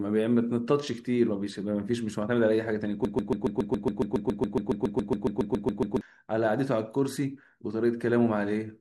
ما بي- ما بتنططش كتير ما بيش ما فيش مش معتمد على اي حاجه تانية كل على قعدته على الكرسي وطريقه كلامه مع الايه